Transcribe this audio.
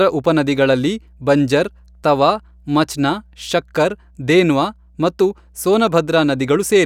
ಉಪನದಿಗಳಲ್ಲಿ ಬಂಜರ್, ತವಾ, ಮಚ್ನಾ, ಶಕ್ಕರ್, ದೇನ್ವಾ ಮತ್ತು ಸೋನಭದ್ರಾ ನದಿಗಳು